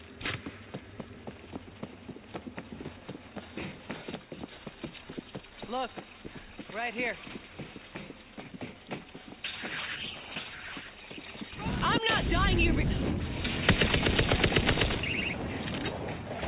here.